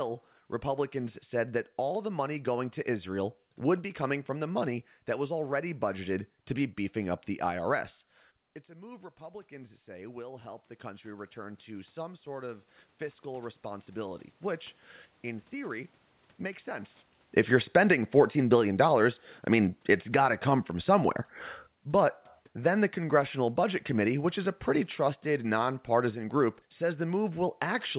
bill, Republicans said that all the money going to Israel would be coming from the money that was already budgeted to be beefing up the IRS. It's a move Republicans say will help the country return to some sort of fiscal responsibility, which, in theory, makes sense. If you're spending $14 billion, I mean, it's got to come from somewhere. But then the Congressional Budget Committee, which is a pretty trusted, nonpartisan group, says the move will actually